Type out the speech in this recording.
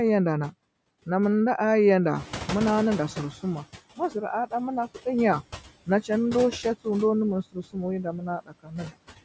yanda no, namɚnda a yanda muna nɚnda bɚrsuma ma zɚra ɗa mɚnakɚ ɚnya nachanɚ nda sha tsu ndo nɚmɚn sɚrɚum tsu winda mɚna ɗaka nɚnda.